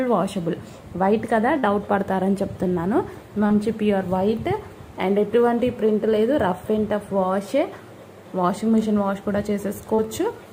washable white కదా doubt పడతారని చెప్తున్నాను మంచి ప్యూర్ వైట్ అండ్ ఎటువంటి ప్రింట్ లేదు రఫ్ అండ్ టఫ్ వాషే వాషింగ్ మిషన్ వాష్ కూడా చేసేసుకోవచ్చు